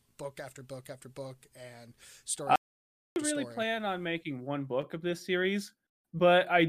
book after book after book and story. Uh, really story. plan on making one book of this series, but I